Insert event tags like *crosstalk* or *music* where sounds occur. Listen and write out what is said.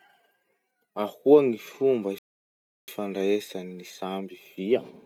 *noise* Ahoa gny fomba ifandraesagn'ny samby *noise* fia?